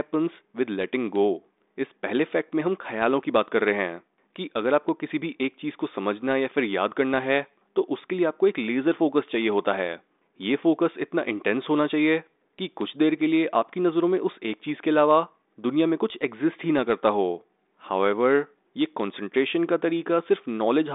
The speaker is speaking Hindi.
हैपन्स विद लेटिंग गो इस पहले फैक्ट में हम ख्यालों की बात कर रहे हैं कि अगर आपको किसी भी एक चीज़ को समझना या फिर याद करना है तो उसके लिए आपको एक लेज़र फोकस चाहिए होता है ये फोकस इतना इंटेंस होना चाहिए कि कुछ देर के लिए आपकी नज़रों में उस एक चीज़ के अलावा दुनिया में कुछ एग्जिस्ट ही ना करता हो हाउएवर ये कॉन्सेंट्रेशन का तरीका सिर्फ नॉलेज